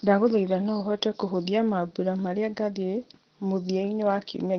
ndagũthaitha no ũhote kũhũthia mambura marĩa ngathiĩ mũthia-inĩ wa kiumia